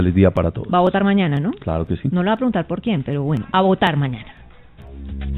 feliz día para todos. Va a votar mañana, ¿no? Claro que sí. No lo va a preguntar por quién, pero bueno, a votar mañana.